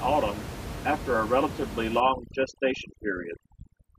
autumn, after a relatively long gestation period.